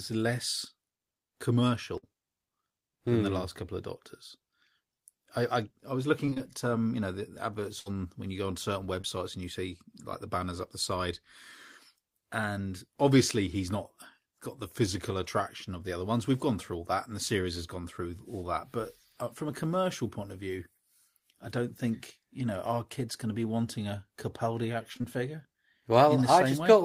less commercial than mm. the hmm. last couple of Doctors. I, I, I was looking at um, you know the adverts on when you go on certain websites and you see like the banners up the side, and obviously he's not got the physical attraction of the other ones. We've gone through all that, and the series has gone through all that. But uh, from a commercial point of view, I don't think you know our kids going to be wanting a Capaldi action figure. Well, I just way. got